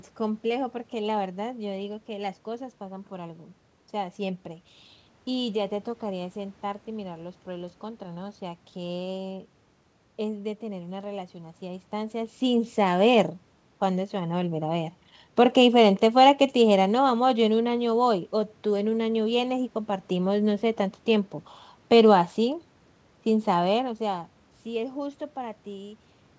complejo porque la verdad yo digo que las cosas pasan por algo, o sea, siempre. Y ya te tocaría sentarte y mirar los pros y los contras, ¿no? O sea, que es de tener una relación así a distancia sin saber cuándo se van a volver a ver. Porque diferente fuera que te dijera, no, vamos, yo en un año voy, o tú en un año vienes y compartimos, no sé, tanto tiempo. Pero así, sin saber, o sea, si es justo para ti